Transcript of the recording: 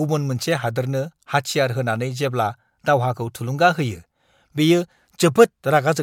गुबुन मोनसे हादोरनो हाथियार होनानै जेब्ला दावहाखौ थुलुंगा होयो, बेयो जोबोद रागा